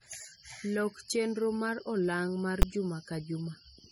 Lok chenro mar olang' mar juma ka juma